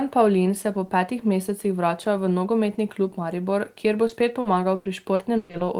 Pavlin se po petih mesecih vrača v nogometni klub Maribor, kjer bo spet pomagal pri športnem delu